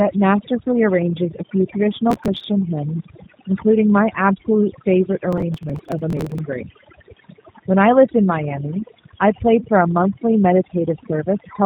Rhett masterfully arranges a few traditional Christian hymns, including my absolute favorite arrangement of Amazing Grace. When I lived in Miami, I played for a monthly meditative service held